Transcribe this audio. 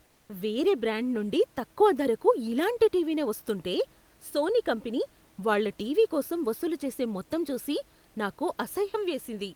వేరే బ్రాండ్ నుండి తక్కువ ధరకు ఇలాంటి టీవీనే వస్తుంటే, సోనీ కంపెనీ, వాళ్ళ టీవీ కోసం వసూలు చేసే మొత్తం చూసి నాకు అసహ్యం వేసింది.